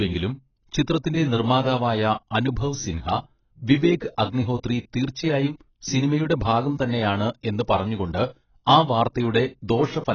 ചിത്രത്തിൻ്റെ നിർമ്മാതാവായ അനുഭവ് സിൻഹ, വിവേക് അഗ്നിഹോത്രി തീർച്ചയായും സിനിമയുടെ ഭാഗം തന്നെയാണ് എന്ന് പറഞ്ഞുകൊണ്ട് ആ വാർത്തയുടെ ദോഷഫലങ്ങളെ